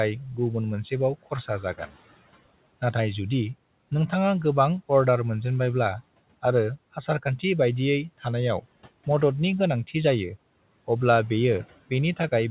गुबुन मोनसेबाव खरसा जागोन, नाथाय जुदि नोंथाङा गोबां अर्डार मोनजेनबायब्ला आरो आसारखान्थि बायदियै थानायाव मददनि गोनांथि जायो अब्ला बेयो बेनि थाखाय